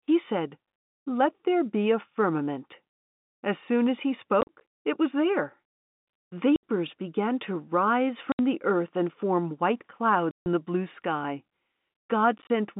He said, Let there be a firmament. As soon as he spoke, it was there. Vapors began to rise from the earth and form white clouds in the blue sky. God sent